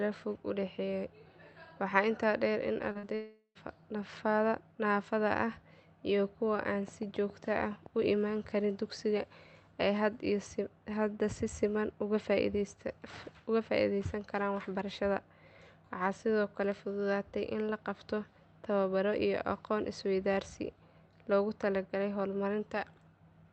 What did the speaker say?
kala fog u dhexeeya. Waxaa intaa dheer in ardayda naafada ah iyo kuwa aan si joogto ah u iman karin dugsiga ay hadda si siman uga faa’iideysan karaan waxbarashada. Waxaa sidoo kale fududaaday in la qabto tababaro iyo aqoon isweydaarsi loogu talagalay horumarinta